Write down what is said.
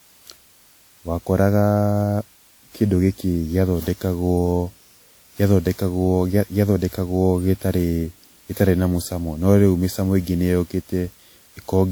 wakoraga kĩndũ gĩkĩ gĩathondekagwo gĩtarĩ na mũcamo, no rĩu mĩcamo ĩngĩ nĩ yũkĩte ĩkongererwo